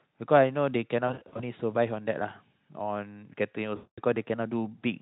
because I know they cannot only survive on that lah on catering also because they cannot do big